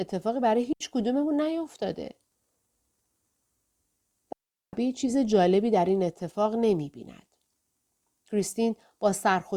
اتفاقی برای هیچ کدوممون نیفتاده ربی چیز جالبی در این اتفاق نمیبیند کریستین با سرخوشی